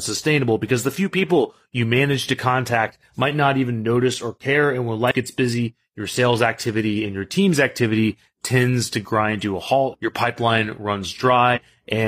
unsustainable because the few people you manage to contact might not even notice or care. And when life gets busy, your sales activity and your team's activity tends to grind to a halt. Your pipeline runs dry